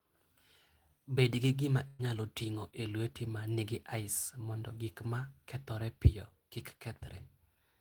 Bed gi gima inyalo ting'o e lweti ma nigi ice mondo gik ma kethore piyo kik kethre.